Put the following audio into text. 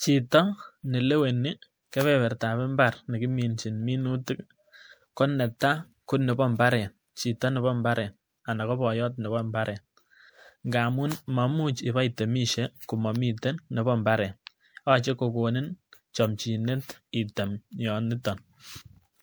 Chito nelewenii kebebertab imbar nekiminjin minutik ko netai ko nebo mbaret chito nebo imbaret anan ko boyot nebo imbaret ingamun momuch iboitemishe komomiten nebo imbaret yoche kokonin chomchinet item yon niton.